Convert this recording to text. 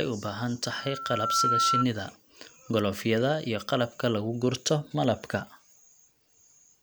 u baahan tahay qalab sida shinnida, galoofyada, iyo qalabka lagu gurto malabka.